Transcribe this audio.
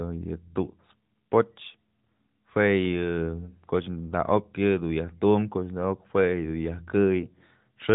yë tut's poch jue yë koch taj ok yë dun yajtum koch taj ok jue dun yajkëy